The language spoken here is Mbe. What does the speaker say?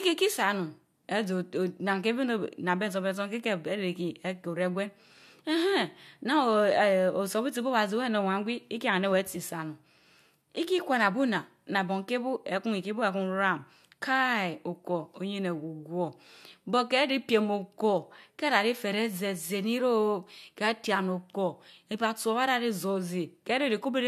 Ikii kisa onun, ezoh ont nan keh beh neh naan benson ben son ben kéh beh ereh ririi, ekeh oregwen eenhen naan ooo eeh, osorbutsi bu obaa zeh weh aneh owangui ikieneh watsi saonun, ikil bu hawana by maanin a bortkeh buy ekun ikii bu abeun ram kati Oker, Oylinch gwugwor but keh neh piem akar, kourah reh Teren ezii ezine nii reo. katianakkor iban tso wen ajaa Jii zor ezii, keh reh rii kubu reh